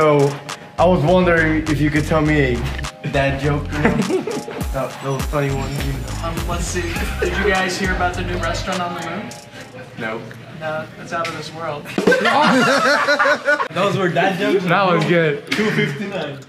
So I was wondering if you could tell me a dad joke. You know? that, little funny one. Um, let's see. Did you guys hear about the new restaurant on the moon? No. No, that's out of this world. Those were dad jokes. That was good. 259.